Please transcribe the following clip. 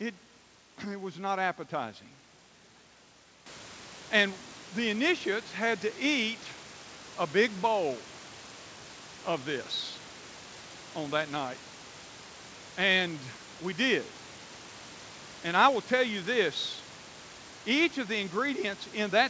it, it was not appetizing. And the initiates had to eat a big bowl of this on that night. And we did. And I will tell you this each of the ingredients in that